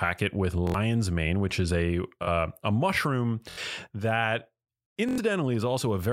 packet with lion's mane, which is a uh, a mushroom that incidentally is also a very